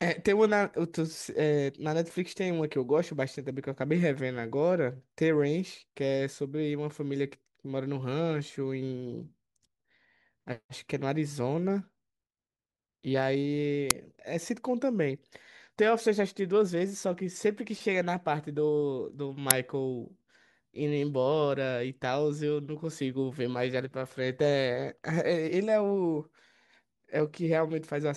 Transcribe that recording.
É, tem uma na, eu tô- é, na Netflix tem uma que eu gosto bastante também, que eu acabei revendo agora, The Ranch, que é sobre uma família que mora no rancho, em, acho que é no Arizona. E aí, é sitcom também. The Office eu já assisti duas vezes, só que sempre que chega na parte do, do Michael indo embora e tal, eu não consigo ver mais ele pra frente. É, ele é o É o que realmente faz a